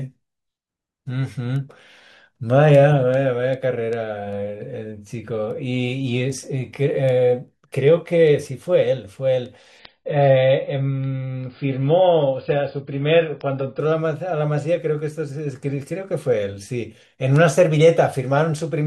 ujú. Vaya, vaya, vaya carrera el, el chico. Y, y es, eh, cre- eh, creo que sí fue él, fue él. Eh, em, firmó, o sea, su primer, cuando entró a la, Ma- a la Masía, creo que esto es- es- cre- creo que fue él, sí. En una servilleta firmaron su